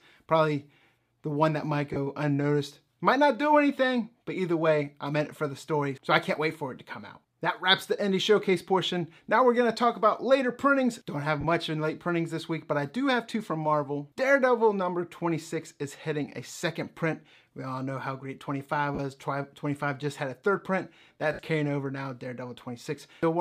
probably the one that might go unnoticed might not do anything, but either way, I'm in it for the story, so I can't wait for it to come out. That wraps the indie showcase portion. Now we're gonna talk about later printings. Don't have much in late printings this week, but I do have two from Marvel. Daredevil number 26 is hitting a second print. We all know how great 25 was. 25 just had a third print. That's carrying over now, Daredevil 26. So one